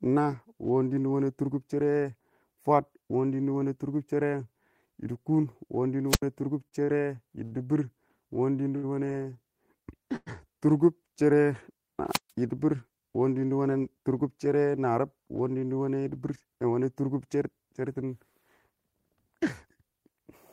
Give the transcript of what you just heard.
naah wɔɔn dɪɪn dɪ wɔnɛ tʊrkʊb shɛrɛn fwaad wɔɔn dɪɪn ɔf wɔnɛ tʊrkʊs shɛrɛ yiɪdɪkʊn wɔɔn dʊn dɪ wanɛ tʊrkʊb shɛrɛ yɪdɪbɪr wɔɔn dɪɪn dɪ wɔnɛ tʊrkʊb shɛrɛ narab wɔɔn dɪɪn dɪ wɔnɛ tʊrkʊb